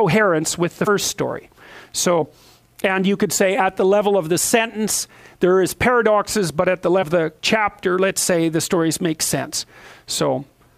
coherence with the first story. So, and you could say at the level of the sentence, there is paradoxes, but at the level of the chapter, let's say the stories make sense. So,